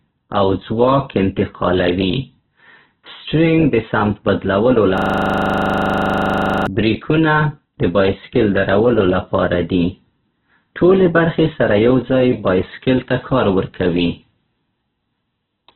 او ځواک انتقالوي. سټرېنګ د سمت بدلولو برېکونه د بایسکل درولو لپاره دي. ټولې برخې سره یوځای بایسکل ته کار ورکوي.